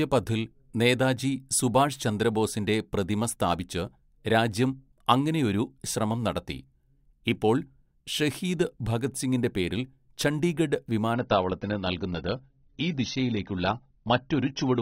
കര്‍ത്തവ്യപഥില്‍ നേതാജി സുഭാഷ് ചന്ദ്രബോസിന്റെ പ്രതിമ സ്ഥാപിച്ച് രാജ്യം അങ്ങനെയൊരു ശ്രമം നടത്തി, ഇപ്പോള്‍ ഷഹീദ് ഭഗത് സിംഗിന്റെ പേരിൽ ചണ്ഡിഗഢ് വിമാനത്താവളത്തിന് നല്‍കുന്നത് ഈ ദിശയിലേക്കുള്ള മറ്റൊരു